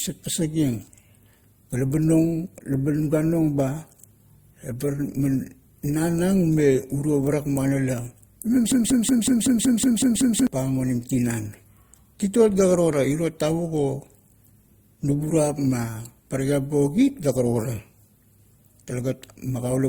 pasakieng. Laba nong, laba nuga nong ba, ebar man na nang me uro parak muana la mime maset pam onim tinan. Tituot ga karukara. Iro tavuk o unuburuap ma parakiap bo kit la karukara. Talegat, magaulap